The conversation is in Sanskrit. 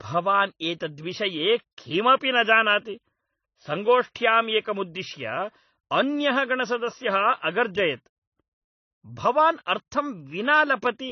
भवान् एतद्विषये किमपि न जानाति, सङ्गोष्ठ्याम् एकमुद्दिश्य अन्यः गणसदस्यः अगर्जयत्। "भवान् अर्थं विना लपति"।